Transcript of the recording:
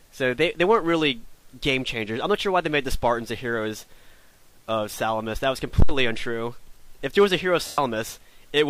so they they weren't really game changers. I'm not sure why they made the Spartans the heroes of Salamis. That was completely untrue. If there was a hero Salamis, it